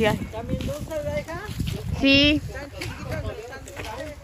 hay. ¿También dos la deja? Sí.